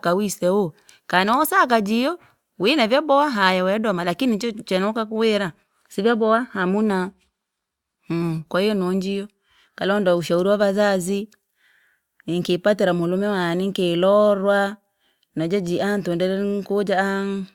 wise wo, kaniwosaka jiyo, wine vyaboha haya wedome lakini che- chenaka kuwira sivyoboha hamnaa. kwa hiyo najiyo, kalonda ushauri wa vazazi, nkipatera mulume wani nikirorwa, najoji aaha antundeleee nkuja aaha,